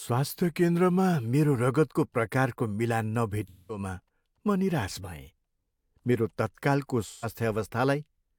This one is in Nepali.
स्वास्थ्य केन्द्रमा मेरो रगतको प्रकारको मिलान नभेटिएकोमा म निराश भएँ। मेरो तत्कालको स्वास्थ्य अवस्थालाई